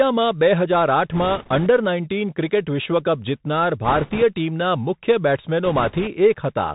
બે હજાર આઠમાં અન્ડર નાઇન્ટીન ક્રિકેટ વિશ્વ કપ જીતનાર ભારતીય ટીમના મુખ્ય બૅટ્સમેનોમાંથી એક હતા.